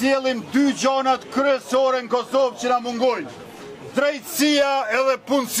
sielim dy gjonat kryesore në Kosovë që nga mungojnë. Drejtësia edhe punësimi.